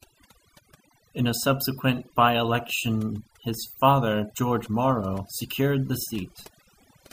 In a subsequent by-election, his father, George Morrow, secured the seat.